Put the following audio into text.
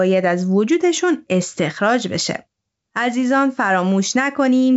باید از وجودشون استخراج بشه. عزیزان فراموش نکنیم